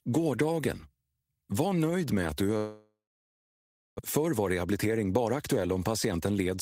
Gårdagen. Var nöjd med att du Förr var rehabilitering bara aktuell om patienten led